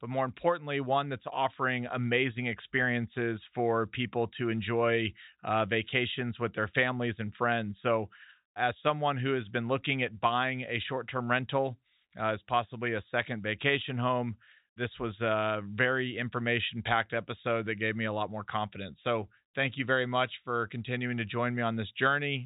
but more importantly, one that's offering amazing experiences for people to enjoy uh, vacations with their families and friends. So, as someone who has been looking at buying a short term rental uh, as possibly a second vacation home, this was a very information packed episode that gave me a lot more confidence. So, thank you very much for continuing to join me on this journey,